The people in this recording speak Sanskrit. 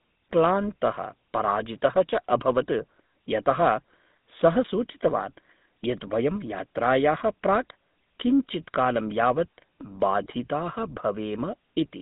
क्लान्तः पराजितः च अभवत् यतः सः सूचितवान् यत् वयं यात्रायाः प्राक् किञ्चित्कालं यावत् बाधिताः भवेम इति।